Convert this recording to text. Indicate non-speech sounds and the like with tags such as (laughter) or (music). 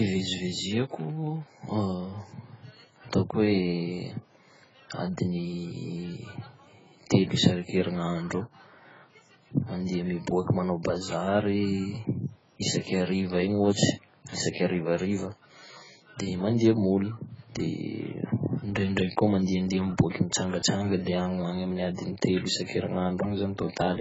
ivezivezeako (hesitation) (noise) ataoko hoe adiny (hesitation) telo isan-kerignandro eo: (noise) mandeha miboaky manao bazary isaky hariva igny ohatsy, isaky harivariva, (noise) de mandeha moly, de (hesitation) ndaindraiky koa mandehandeha miboaky mitsangatsanga de agny ho agny amin'ny adiny telo isan-kerignandro agny zany tôtalin'izay.